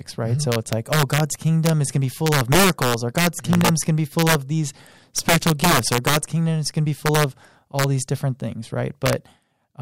right? Mm-hmm. So it's like, oh, God's kingdom is going to be full of miracles, or God's mm-hmm. kingdom is going to be full of these spiritual gifts, or God's kingdom is going to be full of all these different things, right? But